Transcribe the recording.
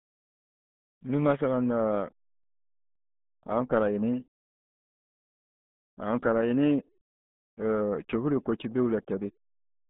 nû masalan aũ karayiniî, aũ karayiniĩ čôhure kôči dôula tedi,